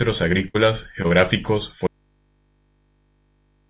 agrícolas, geográficos,